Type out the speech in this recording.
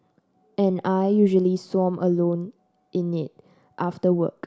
and I usually swam alone in it after work